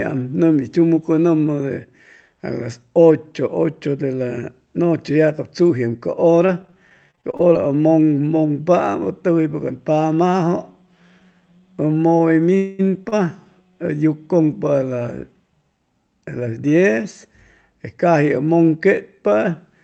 ya tsumu cunumu o las ocho ocho de la noche ya cab tsujiam cab ura ca ura u mungpa'am u tuguypaam can pamaju u muwe minpa u yucunpa a las a las diez de caji u munquetpa